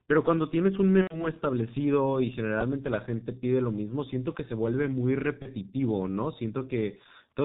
pero cuando tienes un menú establecido y generalmente la gente pide lo mismo, siento que se vuelve muy repetitivo, ¿no? Siento que todo